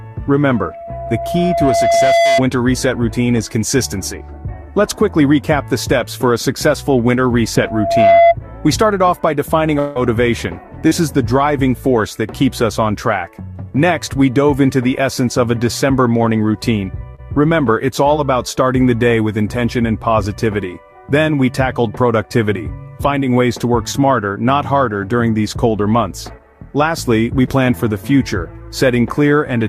Remember, the key to a successful winter reset routine is consistency. Let's quickly recap the steps for a successful winter reset routine. We started off by defining motivation. This is the driving force that keeps us on track. Next, we dove into the essence of a December morning routine. Remember, it's all about starting the day with intention and positivity. Then we tackled productivity, finding ways to work smarter, not harder during these colder months. Lastly, we plan for the future, setting clear and